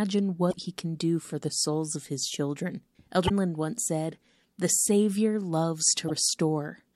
imagine what he can do for the souls of his children. Elder Renlund once said, The Savior loves to restore